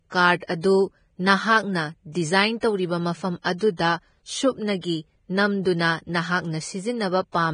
card ꯑꯗꯨ ꯅꯍꯥꯛꯅ design ꯇꯧꯔꯤꯕ ꯃꯐꯝ ꯑꯗꯨꯗ ꯁꯨꯞꯅꯒꯤ ꯅꯝꯗꯨꯅ ꯅꯍꯥꯛꯅ ꯁꯤꯖꯤꯟꯅꯕ